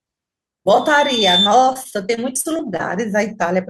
Voltaria. Nossa, tem muitos lugares a Itália para